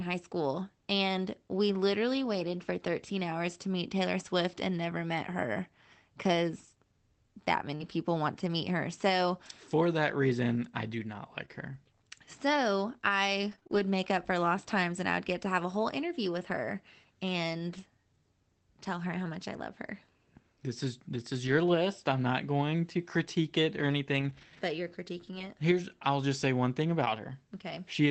high school, and we literally waited for 13 hours to meet Taylor Swift and never met her cuz that many people want to meet her. So, for that reason, I do not like her. So, I would make up for lost times and I would get to have a whole interview with her and tell her how much I love her. This is this is your list. I'm not going to critique it or anything. But you're critiquing it. Here's I'll just say one thing about her. Okay. She